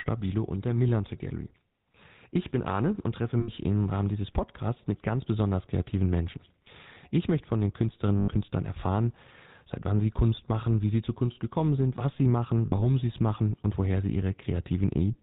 Stabilo und der Millante Gallery. Ich bin Arne und treffe mich im Rahmen dieses Podcasts mit ganz besonders kreativen Menschen. Ich möchte von den Künstlerinnen Künstlern erfahren, seit wann sie Kunst machen, wie sie zu Kunst gekommen sind, was sie machen, warum sie es machen und woher sie ihre kreativen